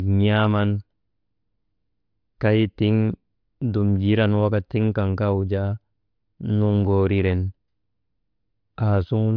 n̰aaman, kay tiŋ jiiran waka tiŋ kan kaa wujaa nuŋgooriren, aasuŋun